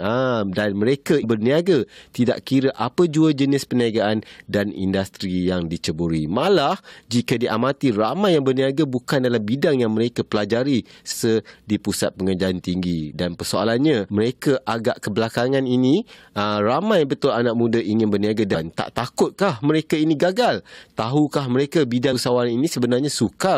ha, dan mereka berniaga tidak kira apa jua jenis perniagaan dan industri yang diceburi malah jika diamati ramai yang berniaga bukan dalam bidang yang mereka pelajari semasa di pusat pengajian tinggi dan persoalannya mereka mereka agak kebelakangan ini uh, ramai betul anak muda ingin berniaga dan Tak takutkah mereka ini gagal? Tahukah mereka bidang keusahawan ini sebenarnya sukar